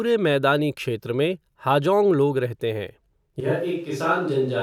मैदानी क्षेत्र में हाजॉन्ग लोग रहते हैं, यह एक किसान जनजाति